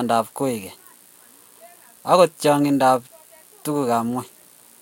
sobondap koikeny , agot chang'indap tugukab ng'ony.